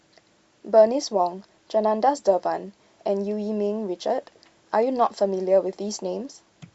Bernice Wong Janadas Devan and Eu Yee Ming Richard are you not familiar with these names